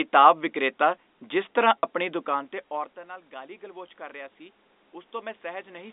ਕਿਤਾਬ ਵਿਕਰੇਤਾ ਜਿਸ ਤਰ੍ਹਾਂ ਆਪਣੀ ਦੁਕਾਨ 'ਤੇ ਔਰਤਾਂ ਨਾਲ ਗਾਲੀ ਗਲੋਚ ਕਰ ਰਿਹਾ ਸੀ, ਉਸ ਤੋਂ ਮੈਂ ਸਹਿਜ ਨਹੀਂ